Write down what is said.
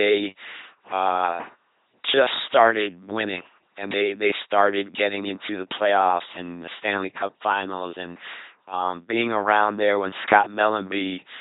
they uh, just started winning and they they started getting into the playoffs and the Stanley Cup Finals and um, being around there when Scott Mellanby,